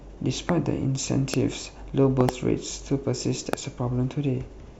despite the incentives low birth rates still persist as A problem today